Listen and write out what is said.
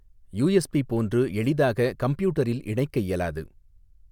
USB போன்று எளிதாக கம்ப்யூட்டரில் இணைக்க இயலாது.